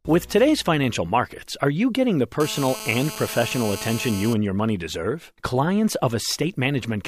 With today's financial markets, are you getting the personal and professional attention you and your money deserve? Clients of estate management